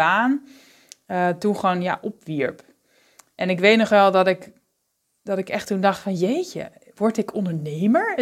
baan eh, toen gewoon ja, opwierp. En ik weet nog wel dat ik, dat ik echt toen dacht van jeetje, word ik ondernemer? Het